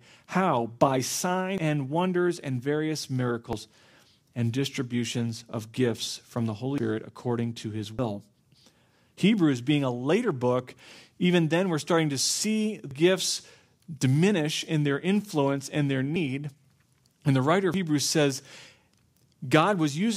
how? By signs and wonders and various miracles and distributions of gifts from the Holy Spirit according to his will. Hebrews being a later book, even then we're starting to see the gifts diminish in their influence and their need. And the writer of Hebrews says, God was using